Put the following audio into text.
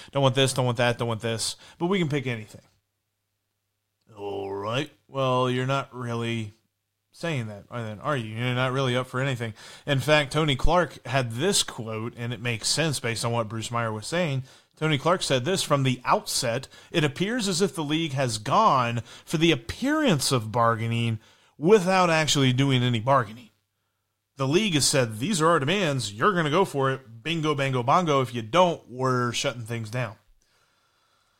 don't want this, don't want that, don't want this, but we can pick anything. All right. Well, you're not really saying that then are you you're not really up for anything in fact tony clark had this quote and it makes sense based on what bruce meyer was saying tony clark said this from the outset it appears as if the league has gone for the appearance of bargaining without actually doing any bargaining the league has said these are our demands you're going to go for it bingo bango bongo if you don't we're shutting things down